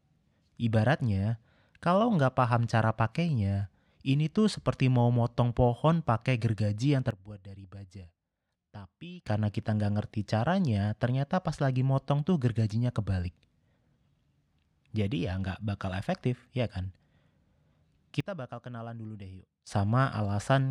Ibaratnya, kalau nggak paham cara pakainya, ini tuh seperti mau motong pohon pakai gergaji yang terbuat dari baja. Tapi karena kita nggak ngerti caranya, ternyata pas lagi motong tuh gergajinya kebalik. Jadi ya nggak bakal efektif, ya kan? Kita bakal kenalan dulu deh yuk sama alasan